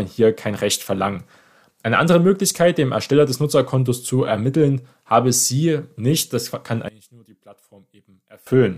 hier kein Recht verlangen. Eine andere Möglichkeit, dem Ersteller des Nutzerkontos zu ermitteln, habe sie nicht. Das kann eigentlich nur die Plattform eben erfüllen.